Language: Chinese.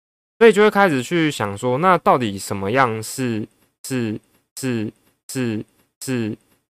所以就会开始去想说，那到底什么样是